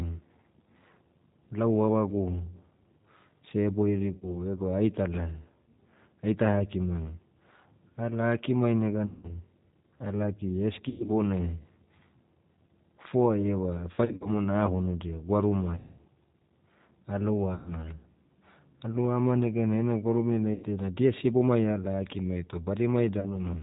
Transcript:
lau vavagu, seh eboirigu egwa aitala, aitaha kimai. Ala ah kimai neganai, ah lucky esky ibonai, foa ieva fai bamona ah honudia gwarumoai. Alou ama- alou ama neganai ena gwarume naitaia na dia sibomai ala ah kimai toh badimai danu ma,